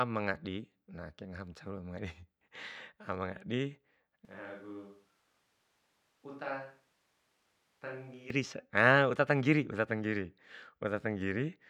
ama ngadi ngaha ncau ama ngadi amangadi ngahaku uta tangiris ah uta tanggiri, uta tanggiri, uta tanggiri,